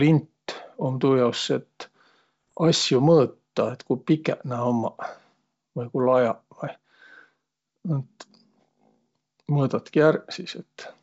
Mõõdulint um tuujaos, et asjo mõõtaq, et ku pikäq naaq ummaq. Vai ku lajaq vai. No et mõõdatki ärq sis, et